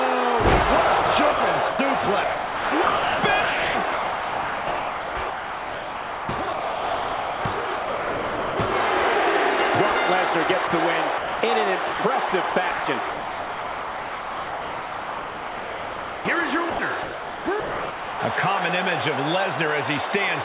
Lesnar gets the win in an impressive fashion. Here is your winner, Brock. A common image of Lesnar as he stands